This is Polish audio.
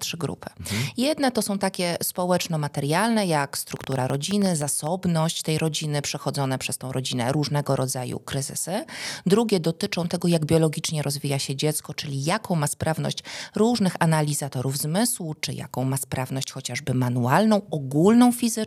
trzy grupy. Mhm. Jedne to są takie społeczno-materialne, jak struktura rodziny, zasobność tej rodziny, przechodzone przez tą rodzinę różnego rodzaju kryzysy. Drugie dotyczą tego, jak biologicznie rozwija się dziecko, czyli jaką ma sprawność różnych analizatorów zmysłu, czy jaką ma sprawność chociażby manualną, ogólną, fizyczną.